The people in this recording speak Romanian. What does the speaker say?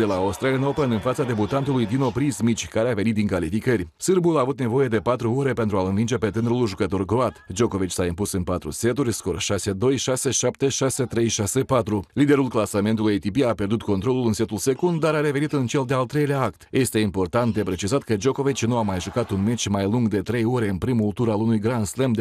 la Australian Open în fața debutantului Dino Prismic, care a venit din calificări. Sârbul a avut nevoie de 4 ore pentru a-l învinge pe tânărul jucător croat. Djokovic s-a impus în 4 seturi, scor 6-2, 6-7, 6-3, 6-4. Liderul clasamentului ATP a pierdut controlul în setul secund, dar a revenit în cel de-al treilea act. Este important de precizat că Djokovic nu a mai jucat un meci mai lung de 3 ore în primul tur al unui Grand Slam de